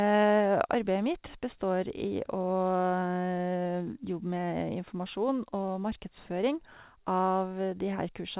Arbeidet mitt består i å l jobbe med informasjon og markedsføring av de her kursene.